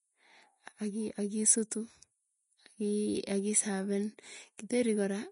aki akisutu. Akiserven kitheri kora,